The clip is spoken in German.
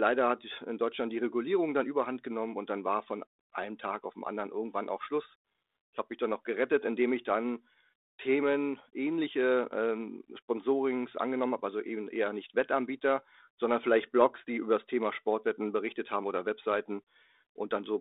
leider hat in Deutschland die Regulierung dann überhand genommen und dann war von einem Tag auf den anderen irgendwann auch Schluss. Ich habe mich dann noch gerettet, indem ich dann Themen ähnliche ähm, Sponsorings angenommen habe, also eben eher nicht Wettanbieter, sondern vielleicht Blogs, die über das Thema Sportwetten berichtet haben oder Webseiten und dann so